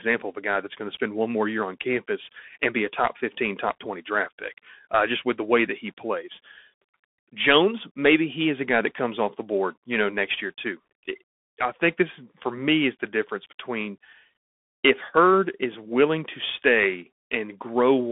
example of a guy that's going to spend one more year on campus and be a top 15, top 20 draft pick, uh, just with the way that he plays. Jones, maybe he is a guy that comes off the board, you know, next year too. I think this is, for me is the difference between if Heard is willing to stay and grow one